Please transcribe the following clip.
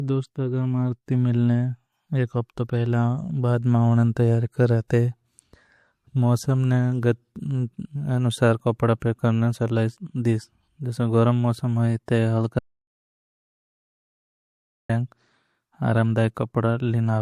दोस्तागा मारे थे मिलने एक अपतो पहला बाद माहुनन तयारी। कर रहते हैं मोसम अनुसार कपड़ा पे करने से लाइस दिसमोसम गरम मौसम होईते हलका एतरेंग आरामदाय। कपड़ा लिनावे